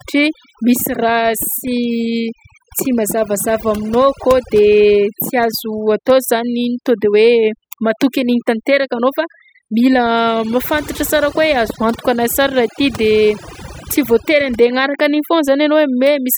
satria misy raha sy tsy mazavazava aminao akao de tsy azo atao zany iny to de hoe matoky an'iny tanteraka anao fa mila mahafantatra tsara koa hoe azo antokanao sara raha ity de tsy voatery andeha hagnaraka an'iny foagna zany ianao hoe misy